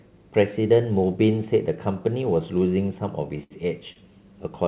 President Mo Bin said the company was losing some of its edge according